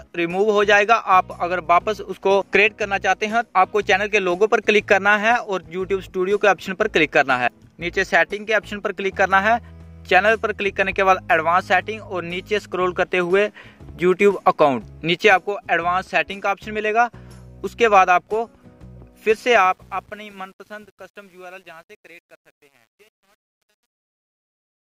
remove हो जाएगा आप अगर वापस उसको क्रिएट करना चाहते हैं आपको चैनल के लोगो पर क्लिक करना है और यूट्यूब स्टूडियो के ऑप्शन पर क्लिक करना है नीचे सेटिंग के ऑप्शन पर क्लिक करना है चैनल पर क्लिक करने के बाद एडवांस सेटिंग और नीचे स्क्रॉल करते हुए यूट्यूब अकाउंट नीचे आपको एडवांस सेटिंग का ऑप्शन मिलेगा उसके बाद आपको फिर से आप अपनी मनपसंद कस्टम यू आर जहाँ से क्रिएट कर सकते हैं ये शॉर्ट यू है इससे आपको काफ़ी